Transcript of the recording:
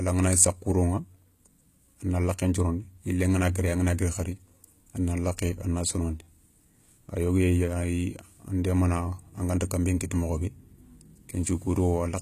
anganagni sakha wouroηa a na lakhé nsonondi yilen gana kéré angana guiri khadi a na lakhé a ana sonondi. A yogo yéyi a ya ndémana anganta kanbé nkitta mokho bé kenthiou kou do a lakhé